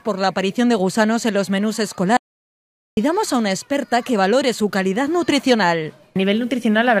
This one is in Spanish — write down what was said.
por la aparición de gusanos en los menús escolares, pidamos a una experta que valore su calidad nutricional. A nivel nutricional, la